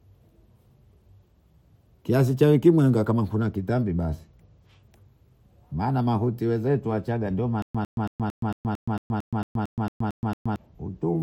kihasi cha ukimwenga kama kunakitambi basi maana mahuti wenzetu wachaga ndiomana utumbo